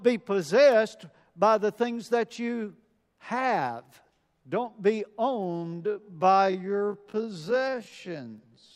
be possessed by the things that you have. Don't be owned by your possessions.